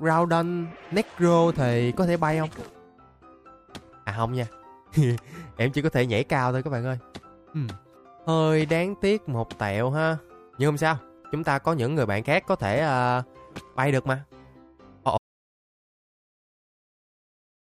Raudan Necro thì có thể bay không? À không nha Em chỉ có thể nhảy cao thôi các bạn ơi uhm. Hơi đáng tiếc một tẹo ha Nhưng không sao Chúng ta có những người bạn khác có thể uh, bay được mà ờ, Ồ,